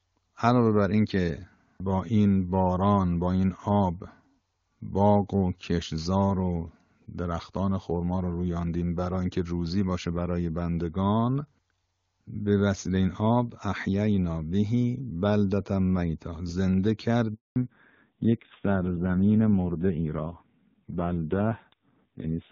علاوه بر اینکه با این باران با این آب باغ و کشزار و درختان خرما رو رویاندیم برای اینکه روزی باشه برای بندگان به وسیله این آب احیینا بهی بلدت میتا زنده کردیم یک سرزمین مرده ای را بلده یعنی